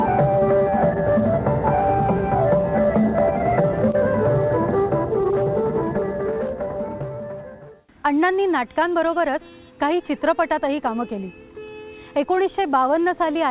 अण्णांनी नाटकांबरोबरच काही चित्रपटातही कामं केली एकोणीसशे बावन्न साली